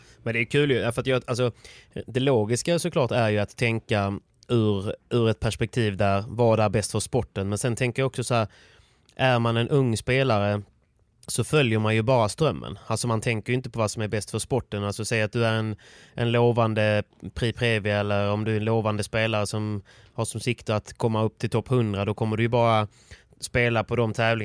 Men det är kul ju, för att jag, alltså, det logiska såklart är ju att tänka ur, ur ett perspektiv där vad är bäst för sporten? Men sen tänker jag också så här, är man en ung spelare så följer man ju bara strömmen. Alltså man tänker ju inte på vad som är bäst för sporten. Alltså säg att du är en, en lovande Pri Previa eller om du är en lovande spelare som har som sikte att komma upp till topp 100, då kommer du ju bara spela på de tävlingarna